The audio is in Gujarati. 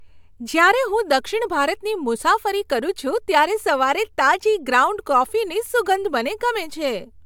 જ્યારે હું દક્ષિણ ભારતની મુસાફરી કરું છું ત્યારે સવારે તાજી ગ્રાઉન્ડ કોફીની સુગંધ મને ગમે છે.